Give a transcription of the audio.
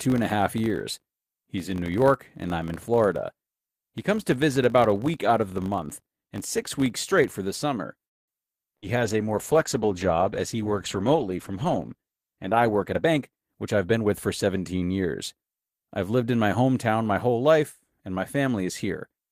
two and a half years. He's in New York and I'm in Florida. He comes to visit about a week out of the month and six weeks straight for the summer. He has a more flexible job as he works remotely from home, and I work at a bank, which I've been with for 17 years. I've lived in my hometown my whole life, and my family is here.